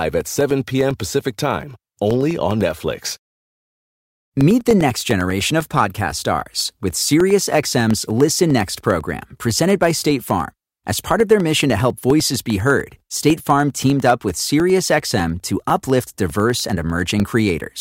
at 7 p.m. Pacific Time, only on Netflix. Meet the next generation of podcast stars with SiriusXM's Listen Next program, presented by State Farm. As part of their mission to help voices be heard, State Farm teamed up with SiriusXM to uplift diverse and emerging creators.